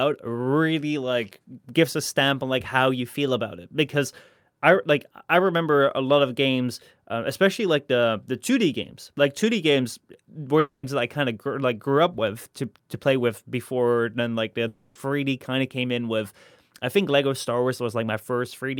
out really like gives a stamp on like how you feel about it because I like I remember a lot of games, uh, especially like the the 2D games. Like 2D games were that I kind of gr- like grew up with to to play with before then like the 3D kind of came in with I think Lego Star Wars was like my first 3D